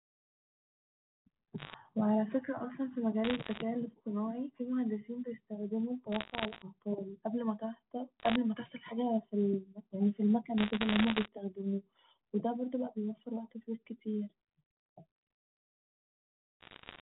وعلى فكرة أصلا في مجال الذكاء الاصطناعي في مهندسين بيستخدموا توقع الأعطال قبل ما تحصل قبل ما تحصل حاجة في الم... يعني في المكن وكده اللي هما بيستخدموه وده برضو بقى بيوفر وقت وفلوس كتير